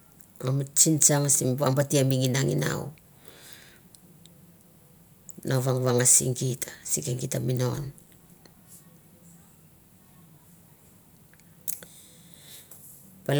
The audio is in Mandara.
Nga mu tsing tsang sim vambatia mi nginau, na vang vangse geit si ke geit minon,